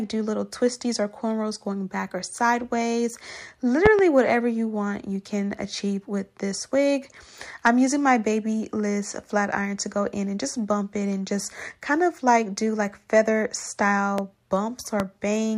do little twisties or cornrows going back or sideways. Literally whatever you want, you can achieve with this wig. I'm using my BaByliss flat iron to go in and just bump it and just kind of like do like feather style bumps or bangs.